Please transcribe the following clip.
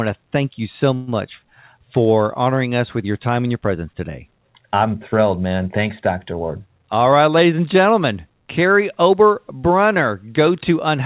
to thank you so much for honoring us with your time and your presence today. I'm thrilled, man. Thanks, Dr. Ward. All right, ladies and gentlemen, Kary Oberbrunner. Go to